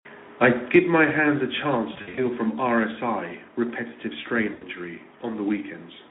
I give my hands a chance to heal from RSI (Repetitive Strain Injury) on the weekends.